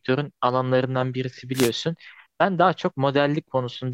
sektörün alanlarından birisi biliyorsun. Ben daha çok modellik konusunda